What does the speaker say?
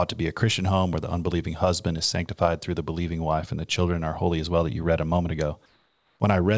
ought to be a Christian home where the unbelieving husband is sanctified through the believing wife and the children are holy as well, that you read a moment ago. When I read